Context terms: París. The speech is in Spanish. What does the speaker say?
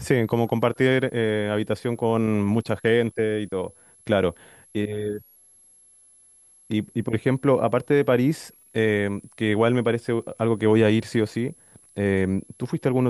sí, como compartir eh, habitación con mucha gente y todo. Claro. Eh, Y, y, por ejemplo, aparte de París, em, que igual me parece u- algo que voy a ir sí o sí, em, ¿tú fuiste a algún